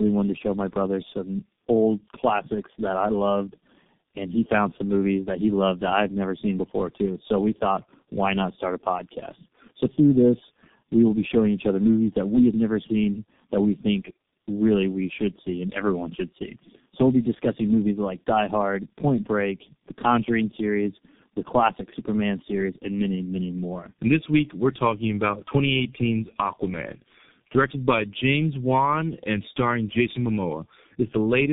wanted to show my brother some old classics that I loved. And he found some movies that he loved that I've never seen before, too. So we thought, why not start a podcast? So through this, we will be showing each other movies that we have never seen that we think really we should see and everyone should see. So we'll be discussing movies like Die Hard, Point Break, The Conjuring series, the classic Superman series, and many, many more. And this week we're talking about 2018's Aquaman. Directed by James Wan and starring Jason Momoa, is the latest